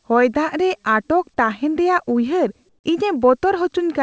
ᱦᱚᱭᱫᱟᱜ ᱨᱮ ᱟᱴᱚᱠ ᱛᱟᱦᱮᱱ ᱨᱮᱭᱟᱜ ᱩᱭᱦᱟᱹᱨ ᱤᱧᱮ ᱵᱚᱛᱚᱨ ᱟᱪᱚᱧ